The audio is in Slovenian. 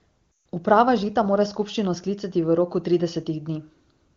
Uprava Žita mora skupščino sklicati v roku tridesetih dni.